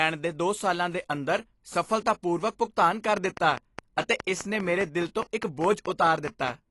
ਲੈਣ ਦੇ 2 ਸਾਲਾਂ ਦੇ ਅੰਦਰ ਸਫ਼ਲਤਾਪੂਰਵਕ ਭੁਗਤਾਨ ਕਰ ਦਿੱਤਾ ਅਤੇ ਇਸ ਨੇ ਮੇਰੇ ਦਿਲ ਤੋਂ ਇੱਕ ਬੋਝ ਉਤਾਰ ਦਿੱਤਾ।